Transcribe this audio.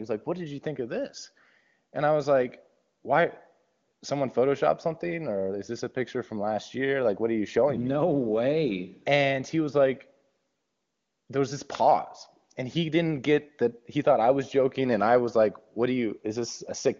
was like, "What did you think of this?" And I was like, "Why? someone photoshopped something or is this a picture from last year like what are you showing me no way and he was like there was this pause and he didn't get that he thought I was joking and I was like, "What do you is this a sick